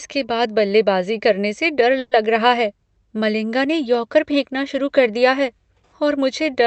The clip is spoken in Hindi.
इसके बाद बल्लेबाजी करने से डर लग रहा है। मलिंगा ने यॉर्कर फेंकना शुरू कर दिया है और मुझे डर